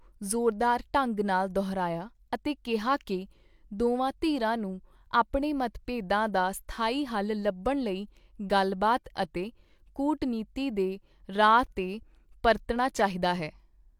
ਜ਼ੋਰਦਾਰ ਢੰਗ ਨਾਲ ਦੁਹਰਾਇਆ ਅਤੇ ਕਿਹਾ ਕਿ ਦੋਵਾਂ ਧਿਰਾਂ ਨੂੰ ਆਪਣੇ ਮਤਭੇਦਾਂ ਦਾ ਸਥਾਈ ਹੱਲ ਲੱਭਣ ਲਈ ਗੱਲਬਾਤ ਅਤੇ ਕੂਟਨੀਤੀ ਦੇ ਰਾਹ ਤੇ ਪਰਤਣਾ ਚਾਹੀਦਾ ਹੈ।